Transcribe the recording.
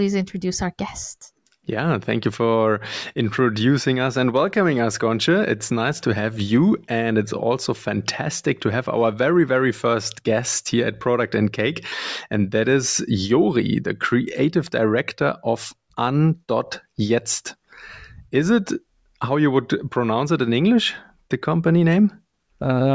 please introduce our guest? Yeah, thank you for introducing us and welcoming us, Goncha. It's nice to have you, and it's also fantastic to have our very, very first guest here at Product and Cake, and that is Jori, the creative director of an.jetzt. Is it how you would pronounce it in English, the company name?